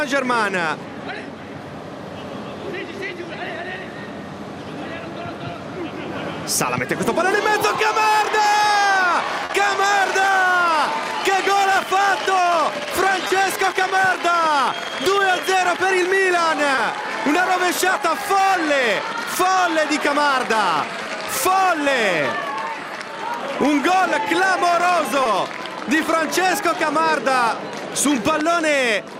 Germain Sala mette questo pallone in mezzo, Camarda! Camarda! Che gol ha fatto Francesco Camarda! 2-0 per il Milan! Una rovesciata folle, folle di Camarda! Folle! Un gol clamoroso di Francesco Camarda su un pallone